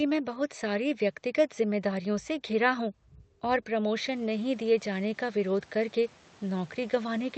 मैं बहुत सारी व्यक्तिगत ज़िम्मेदारियों से घिरा हूँ और प्रमोशन नहीं दिए जाने का विरोध करके नौकरी गंवाने के